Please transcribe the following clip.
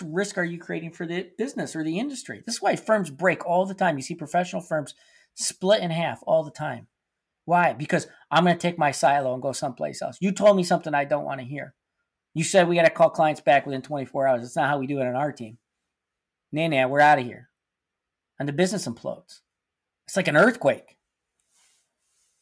risk are you creating for the business or the industry? This is why firms break all the time. You see professional firms split in half all the time. Why? Because I'm going to take my silo and go someplace else. You told me something I don't want to hear. You said we got to call clients back within 24 hours. That's not how we do it on our team. Nah, nah, we're out of here. And the business implodes. It's like an earthquake.